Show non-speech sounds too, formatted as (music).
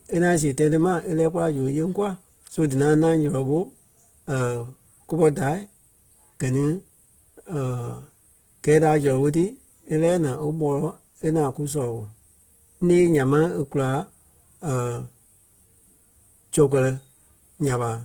e ŋaŋ siɣe tãi ti ma e lɛ́ɛ kpɔ́ la zu e yeŋ kûa so dí ŋaŋ ńâŋ sɔlɔ ɓo (hesitation) Cooper-Ta gɛ ni (hesitation) gɛɛ da zɔlɔ ɓo ti e lɛ́ɛ naa o ɓɔ́lɔ e ŋaŋ ku sɔlɔ ɓɔ. ńee nyaa máŋ e kula (hesitation) Zɔ-kɔlɛ nya ɓa